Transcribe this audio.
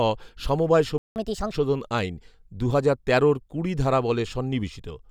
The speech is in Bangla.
সমবায় সমিতি সংশোধন আইন, দুহাজার তেরোর কুড়ি ধারাবলে সন্নিবেশিত